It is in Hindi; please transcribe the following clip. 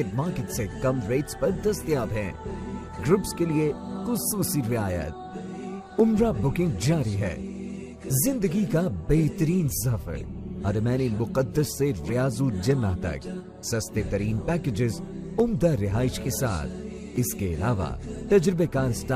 मार्केट से कम रेट्स पर दस्तियाब हैं ग्रुप्स के लिए खसूसी रियायत उम्र बुकिंग जारी है जिंदगी का बेहतरीन सफर अरमैनी मुकदस से रियाजू जिन्ना तक सस्ते तरीन पैकेजेस उमदा रिहाइश के साथ इसके अलावा तजर्बेकार